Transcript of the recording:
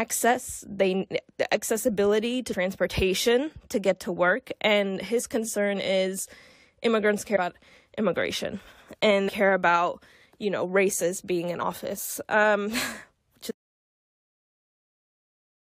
access, they accessibility to transportation to get to work. And his concern is immigrants care about immigration and care about, you know, races being in office, um, which